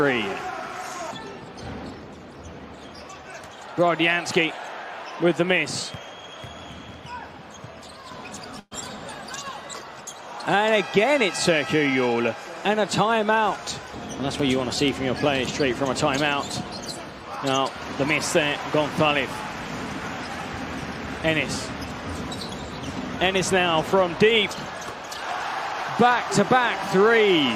three. Brodyansky with the miss. And again, it's Sergio Llull and a timeout. And that's what you want to see from your players straight from a timeout. Now, the miss there, Gonzalez. Ennis. Ennis now from deep. Back to back threes.